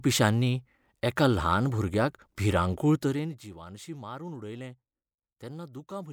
देवपिश्यांनी एका ल्हान भुरग्याक भिरांकूळ तरेन जिवानशीं मारून उडयलें तेन्ना दुकां